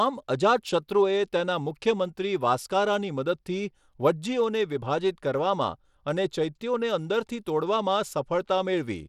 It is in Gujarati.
આમ, અજાતશત્રુએ તેના મુખ્યમંત્રી વાસકારાની મદદથી વજ્જીઓને વિભાજિત કરવામાં અને ચૈત્યોને અંદરથી તોડવામાં સફળતા મેળવી.